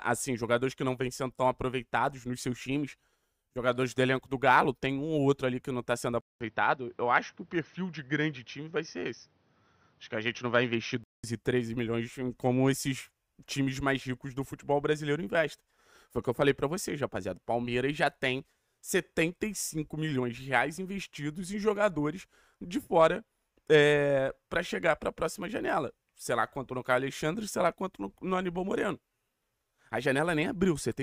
assim, jogadores que não vêm sendo tão aproveitados nos seus times. Jogadores do elenco do Galo, tem um ou outro ali que não está sendo aproveitado. Eu acho que o perfil de grande time vai ser esse. Acho que a gente não vai investir 12, 13 milhões como esses times mais ricos do futebol brasileiro investem. Foi o que eu falei para vocês, rapaziada. Palmeiras já tem 75 milhões de reais investidos em jogadores de fora é, para chegar para a próxima janela sei lá quanto no Caio Alexandre, sei lá quanto no, no Anibal Moreno. A janela nem abriu,